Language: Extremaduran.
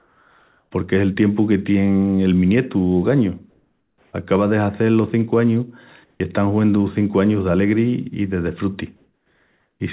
porque es el tiempu que tien el mi nietu ogañu. Acaba de hazel los cincu añus i están huendu cincu añus d'alegri i de desfruti. I